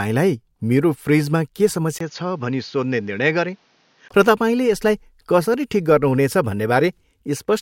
तपाईँलाई मेरो फ्रिजमा के समस्या छ भनी सोध्ने निर्णय गरेँ , र तपाईँले यसलाई कसरी ठिक गर्नुहुनेछ भन्नेबारे